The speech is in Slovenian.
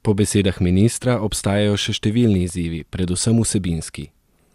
Po besedah ministra obstajajo še številni izzivi, predvsem vsebinski.